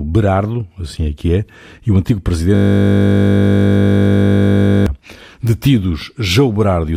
Berardo, assim é que é, e o antigo presidente Detidos João Berardo e o